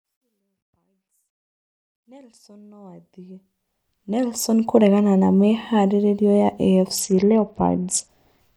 Leopards: Nelson no athiĩ, Nelson kũregana na mĩharerio ya AFC Leopards -